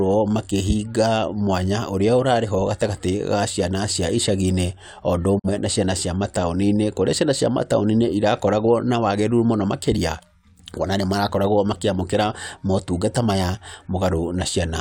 makĩhinga mwanya ũrĩa ũrarĩho gatagatĩ ga ciana cia icagi-inĩ, o ũndũ ũmwe na ciana cia mataũni-inĩ, kũrĩa ciana cia mataũni-inĩ irakoragwo na wagĩrĩru mũno makĩria, kuona nĩ marakoragwo makĩona motungata maya mũgarũ na ciana